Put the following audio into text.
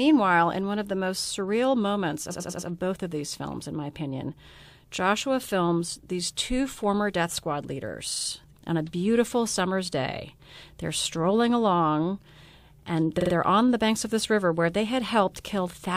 Meanwhile, in one of the most surreal moments of both of these films, in my opinion, Joshua films these two former death squad leaders on a beautiful summer's day. They're strolling along and they're on the banks of this river where they had helped kill